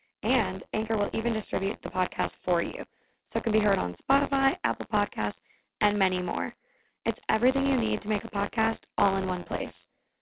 And Anchor will even distribute the podcast for you, so it can be heard on Spotify, Apple Podcasts, and many more. It's everything you need to make a podcast all in one place.